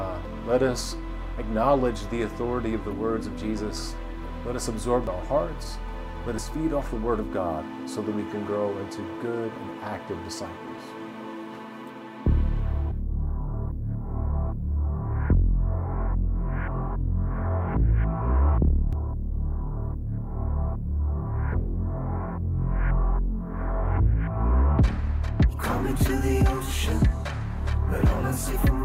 God. Let us acknowledge the authority of the words of Jesus. Let us absorb our hearts. Let us feed off the Word of God so that we can grow into good and active disciples. down into the ocean But all I see from